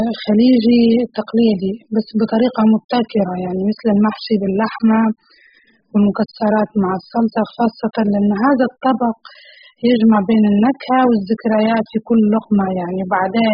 خليجي التقليدي بس بطريقة مبتكرة يعني مسل المحشي باللحمة، والمكسرات مع الصلصة خاصةً لأن هزا الطبق يجمع بين النكهة والزكريات في كل لقمة يعني، وبعدين